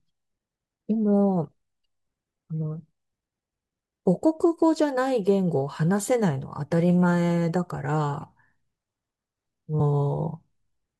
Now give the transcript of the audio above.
でも、あの、母国語じゃない言語を話せないのは当たり前だから、も